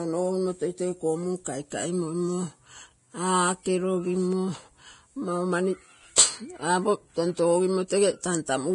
ono gogimo toi tege kommum kaikai moimo aa kerogimo maumani apo tontogogimo tege tantamugogim